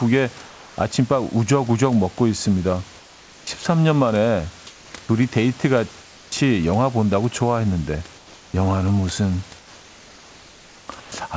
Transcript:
아침밥 우적우적 먹고 있습니다. 13년 만에 둘이 데이트 같이 영화 본다고 좋아했는데 영화는 무슨 아